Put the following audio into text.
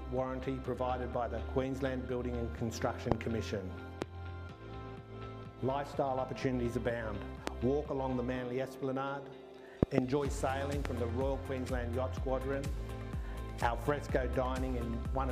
warranty provided by the Queensland Building and Construction Commission. Lifestyle opportunities abound. Walk along the Manly Esplanade, enjoy sailing from the Royal Queensland Yacht Squadron, alfresco fresco dining in one